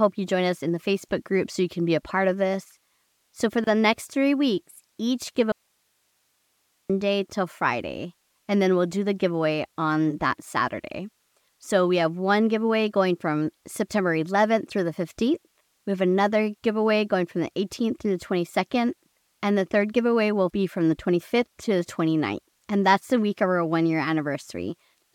hope you join us in the Facebook group so you can be a part of this. So for the next three weeks, each giveaway Monday till Friday, and then we'll do the giveaway on that Saturday. So we have one giveaway going from September 11th through the 15th, we have another giveaway going from the 18th to the 22nd. And the third giveaway will be from the 25th to the 29th. And that's the week of our one year anniversary.